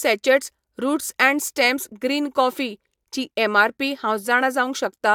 sachets roots and stems green coffee ची MRP हांव जाणा जावंक शकता